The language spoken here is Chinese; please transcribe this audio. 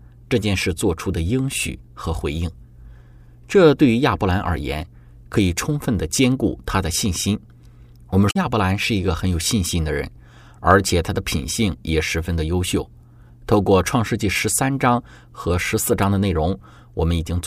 这件事做出的应许和回应。这对于亚伯兰而言，可以充分的兼顾他的信心。我们亚伯兰是一个很有信心的人，而且他的品性也十分的优秀。透过《创世纪》十三章和十四章的内容，我们已经